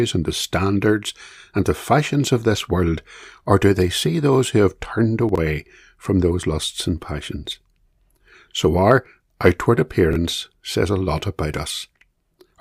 and the standards and the fashions of this world, or do they see those who have turned away from those lusts and passions? So our outward appearance says a lot about us.